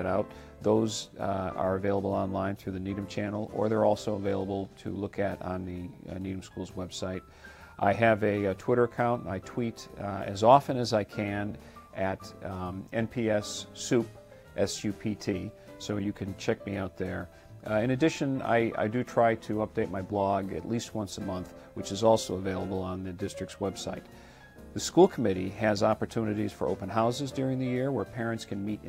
out. Those uh, are available online through the Needham channel or they're also available to look at on the uh, Needham School's website. I have a, a Twitter account. I tweet uh, as often as I can at um, NPS Soup, S-U-P-T, so you can check me out there. Uh, in addition, I, I, do try to update my blog at least once a month, which is also available on the district's website. The school committee has opportunities for open houses during the year where parents can meet